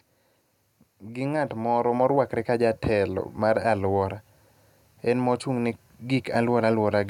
Gi ng'at moro morwakre ka jatelo mar alwora. En mochung'ne gik aluora aluora